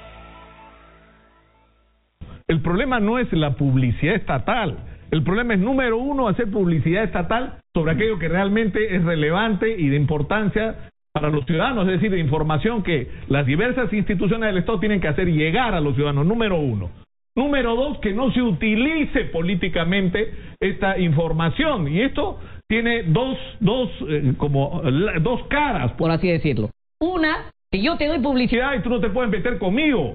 El problema no es la publicidad estatal. El problema es, número uno, hacer publicidad estatal sobre aquello que realmente es relevante y de importancia para los ciudadanos, es decir, de información que las diversas instituciones del Estado tienen que hacer llegar a los ciudadanos, número uno. Número dos, que no se utilice políticamente esta información. Y esto tiene dos, dos, eh, como, dos caras, por así decirlo. Una, que yo te doy publicidad y tú no te puedes meter conmigo.